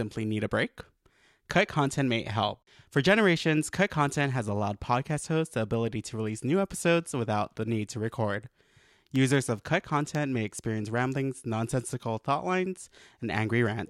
simply need a break? Cut content may help. For generations, cut content has allowed podcast hosts the ability to release new episodes without the need to record. Users of cut content may experience ramblings, nonsensical thought lines, and angry rants.